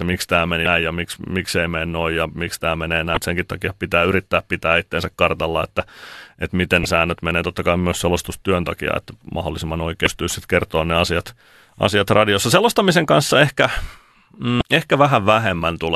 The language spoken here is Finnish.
miksi tämä meni näin ja miksi, miksi ei mene noin ja miksi tämä menee näin. Et senkin takia pitää yrittää pitää itseensä kartalla, että, että miten säännöt menee. Totta kai myös selostustyön takia, että mahdollisimman oikein pystyy sitten kertoa ne asiat, asiat radiossa. Selostamisen kanssa ehkä, mm, ehkä vähän vähemmän tulee